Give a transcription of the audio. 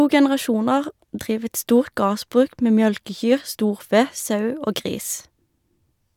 generasjonar driv eit stort gardsbruk med mjølkekyr, storfe, sau og gris.